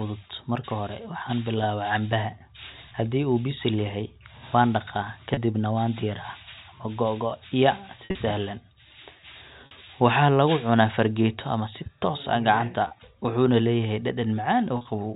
fudud. Marka hore, waxaan bilaabaa cambaha. Haddii uu bisil yahay, waan dhaqaa, kadibna waan diiraa ama googo'yaa si sahlan. Waxaa lagu cunaa fargeeto ama si toos ah gacanta, wuxuuna leeyahay dhadhan macaan oo qabow.